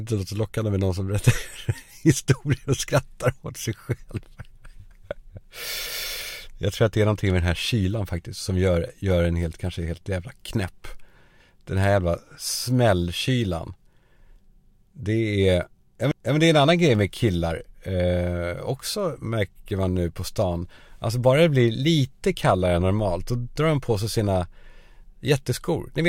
inte låter så lockande med någon som berättar historier och skrattar åt sig själv. Jag tror att det är någonting med den här kylan faktiskt som gör, gör en helt, kanske helt jävla knäpp. Den här jävla smällkylan. Det är, ja men det är en annan grej med killar eh, också märker man nu på stan. Alltså bara det blir lite kallare än normalt då drar de på sig sina jätteskor. Ni